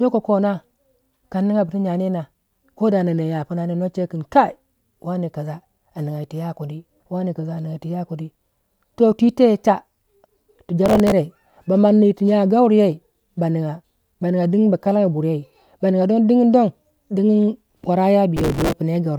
yoko kona kan nigyabu tu jyai ne ko dana ner ya pina ne no chekin kai wane kasa anigya yir tu yakuni wane kasa a nigya yir tu ya kuni toh twei teye cha tu jaruwai nere ba manni yirti jyai gauriyai banigya banigya din ba kalagya biryei ba nigya digin don digin kwaraya bu yo duro wo pina yi gaure